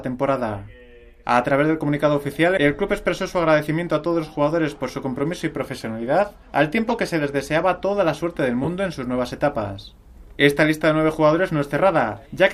temporada. A través del comunicado oficial, el club expresó su agradecimiento a todos los jugadores por su compromiso y profesionalidad, al tiempo que se les deseaba toda la suerte del mundo en sus nuevas etapas. Esta lista de nueve jugadores no es cerrada, ya que